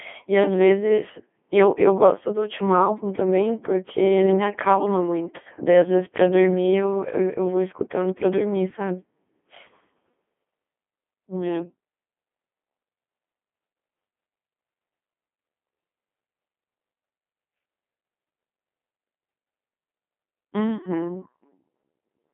E às vezes eu, eu gosto do último álbum também, porque ele me acalma muito. Daí às vezes pra dormir eu, eu, eu vou escutando pra dormir, sabe? É. Uhum.